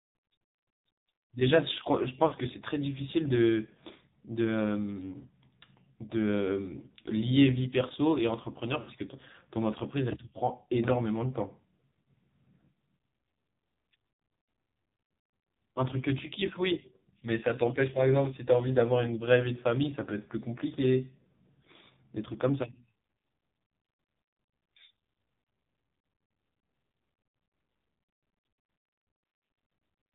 Déjà, je, crois- je pense que c'est très difficile de, de, euh, de euh, lier vie perso et entrepreneur parce que ton, ton entreprise, elle te prend énormément de temps. Un truc que tu kiffes, oui, mais ça t'empêche, par exemple, si tu as envie d'avoir une vraie vie de famille, ça peut être plus compliqué. Des trucs comme ça.